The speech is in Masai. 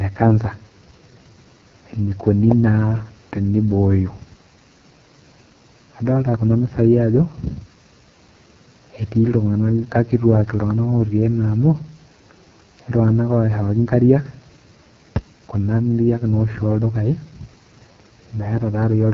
kansa enikuni naa tenibooyoadolta kuna etii ltung'anak kakituak ltung'anak otii ene amu etii ltung'anak oishooko nkariak kunda ariak oldukae meeta oltungani